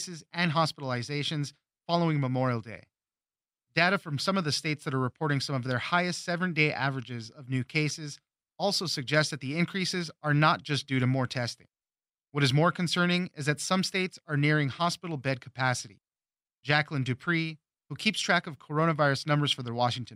cases and hospitalizations following Memorial Day. Data from some of the states that are reporting some of their highest seven day averages of new cases also suggests that the increases are not just due to more testing. What is more concerning is that some states are nearing hospital bed capacity. Jacqueline Dupree, who keeps track of coronavirus numbers for the Washington